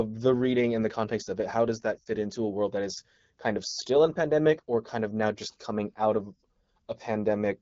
Of the reading and the context of it, how does that fit into a world that is kind of still in pandemic or kind of now just coming out of a pandemic